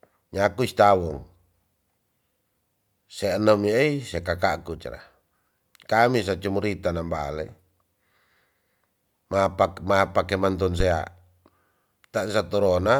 nyaku istawong seenam yaai sekakaku cera kami so cumerita nambale mapakeman tonsea tansa torona